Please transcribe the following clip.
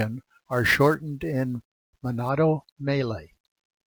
are shortened in Manado Malay.